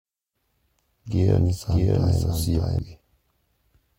Ging`eyo ni santa en osiepgi.